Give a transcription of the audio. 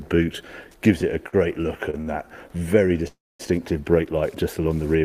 boot gives it a great look and that very distinctive brake light just along the rear